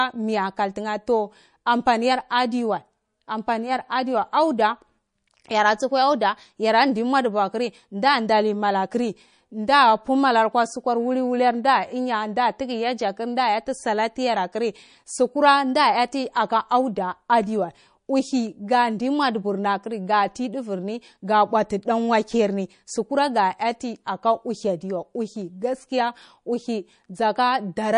miyakaltuye, ampani aduwa, audu yara tsuku auda andimodubu kr, dali mallakiti da bu makayi lowa sukur, wilily da dugna ta tuku yajikr, da'ah salatyara kri sukura dada'a ka auda aduwa, uhi ka dai muadubu kr ku tai dva kr, ku mbuati dan wake kr, sukura ka ati aka uhi adua